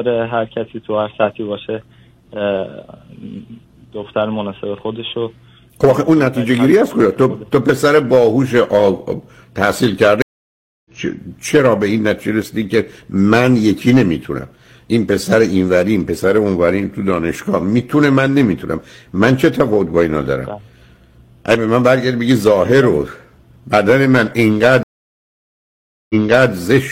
هر کسی تو هر سطحی باشه دختر مناسب خودشو خب آخه اون نتیجه گیری از کجا تو, تو پسر باهوش تحصیل کرده چرا به این نتیجه رسیدی که من یکی نمیتونم این پسر اینوری این پسر اونوری این تو دانشگاه میتونه من نمیتونم من چه تفاوت با اینا دارم اگه بله. به من برگرد بگی ظاهر و بدن من اینقدر زشت